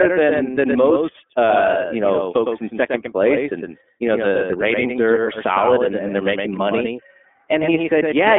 better than than most uh, you know, folks in second place and you know, the the ratings are are solid and and they're making money. And he said, Yeah,